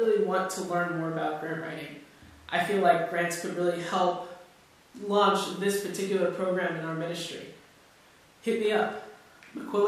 really want to learn more about grant writing, I feel like grants could really help launch this particular program in our ministry. Hit me up,